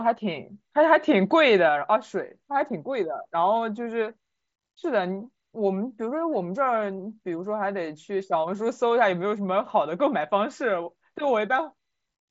还挺还还挺贵的啊，水它还挺贵的。然后就是是的，你我们比如说我们这儿，比如说还得去小红书搜一下有没有什么好的购买方式。对我一般